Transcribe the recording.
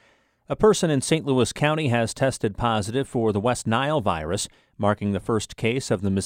A person in St. Louis County has tested positive for the West Nile virus, marking the first case of the